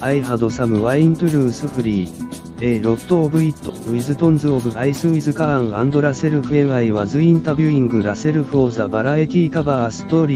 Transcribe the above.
I had some wine to lose free, a lot of it, with tons of ice with Khan and Russell w h e r I was interviewing Russell for the variety cover story